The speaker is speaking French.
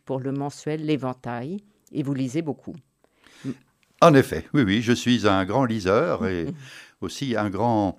pour le mensuel L'Éventail, et vous lisez beaucoup. En effet, oui, oui, je suis un grand liseur et aussi un grand